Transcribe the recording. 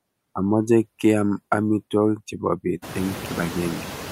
Amoche kiam amitwogik chebo bet en kibagenge